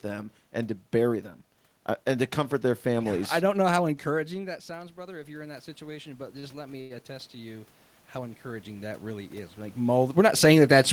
them, and to bury them. Uh, and to comfort their families. I don't know how encouraging that sounds, brother, if you're in that situation, but just let me attest to you how encouraging that really is. Like, mull, we're not saying that that's